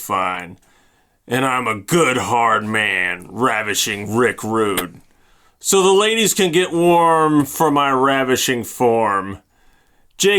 find. And I'm a good hard man, ravishing Rick Rude. So the ladies can get warm for my ravishing form. Jake